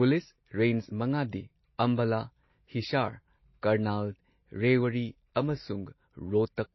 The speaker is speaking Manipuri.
ꯄꯨꯂꯤꯁ ꯔꯦꯟꯖ ꯃꯉꯥꯗꯤ ꯑꯝꯕꯥꯂꯥ, ꯍꯤꯁꯥꯔ, ꯀꯔꯅꯥꯜ, ꯔꯦꯋꯥꯔꯤ ꯑꯃꯁꯨꯡ ꯔꯣꯍꯇꯥꯛꯅꯤ꯫